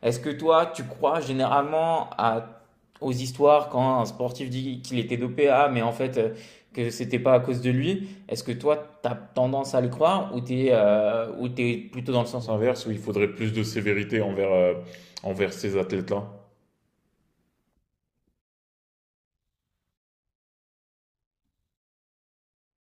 Est-ce que toi, tu crois généralement à- aux histoires quand un sportif dit qu'il était dopé, ah mais en fait euh, que c'était pas à cause de lui? Est-ce que toi, tu as tendance à le croire ou tu es, euh, ou tu es plutôt dans le sens inverse où il faudrait plus de sévérité envers, euh, envers ces athlètes-là?